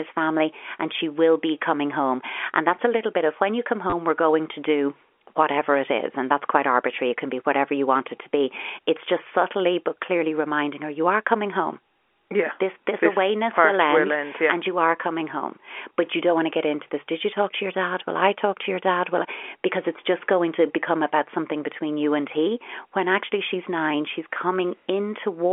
his family, and she will be coming home. And that's a little bit of when you come home, we're going to do whatever it is. And that's quite arbitrary. It can be whatever you want it to be. It's just subtly but clearly reminding her you are coming home. Yeah. This this, this awayness will end, will end yeah. and you are coming home. But you don't want to get into this. Did you talk to your dad? Will I talk to your dad? Well, because it's just going to become about something between you and he. When actually she's nine, she's coming in towards